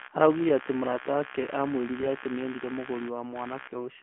araumbũrire atĩ mũrata wake amwĩrire atĩ nĩaronire mũgũri wa mwanake ũcio